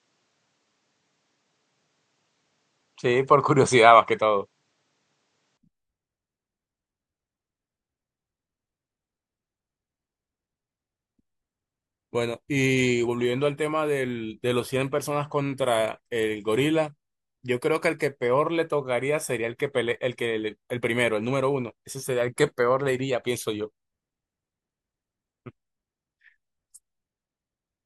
Sí, por curiosidad más que todo. Bueno, y volviendo al tema del, de los 100 personas contra el gorila, yo creo que el que peor le tocaría sería el que pele- el que le- el, primero, el número uno. Ese sería el que peor le iría, pienso yo.